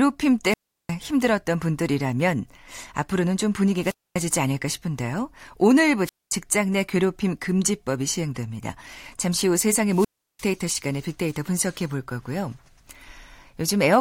괴롭힘 힘들었던 분들이라면 앞으로는 좀 분위기가 달라지지 않을까 싶은데요. 오늘부터 직장 내 괴롭힘 금지법이 시행됩니다. 잠시 후 세상의 빅데이터 시간에 빅데이터 분석해 볼 거고요. 요즘